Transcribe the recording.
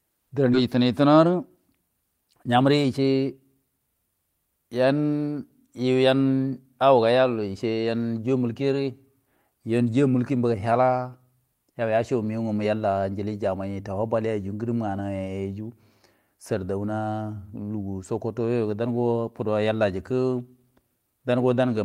ga dirran nyeneni lu yan yuyan nugo ke juyon mulki yon juyon mulkinba hala yen mego jamai yellange tafabewange ngrimmange ye yai sardauna lugu sokoto yenge fodo yella geki den go dange